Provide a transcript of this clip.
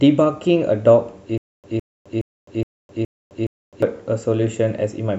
debarking a dog a solution as it might